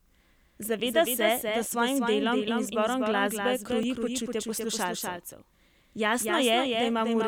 Zaveda se, da s svojim delom in izborom glasbe kroji počutje poslušalcev: "Jasno je, da imamo